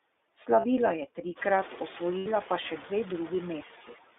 Slavila je trikrat, osvojila pa še dve drugi mesti.